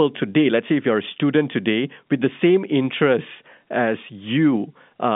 today, let's say if you're a student today with the same interests as you